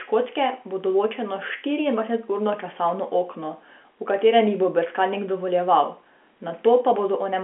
piškotke bo določeno štiriindvajseturno časovno okno, v katerem jih bo brskalnik dovoljeval, nato pa bodo